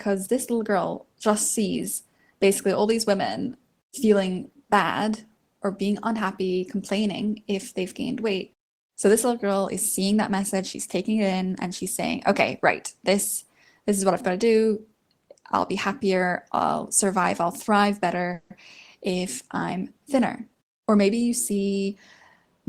because this little girl just sees basically all these women feeling bad or being unhappy, complaining if they've gained weight. So this little girl is seeing that message, she's taking it in and she's saying, "Okay, right. This this is what I've got to do. I'll be happier, I'll survive, I'll thrive better if I'm thinner." Or maybe you see